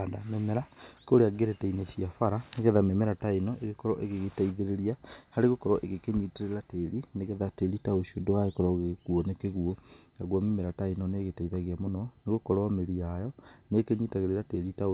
mĩmera kũrĩa ngĩrĩtĩ-inĩ cia bara nĩgetha mĩmera ta ĩno ĩgĩkorwo ĩgĩteithĩrĩrĩa harĩ gũkorwo ĩkĩnyitĩrĩra tĩri nĩgetha tĩri ta ũcio ndũgagĩkorwo ũgĩkũo nĩ kĩgũo, nayo mĩmera ta ĩno nĩ ĩgĩteithagia mũno nĩ gũkorwo mĩri yayo nĩ ĩkĩnyĩtagĩrĩra tĩri ta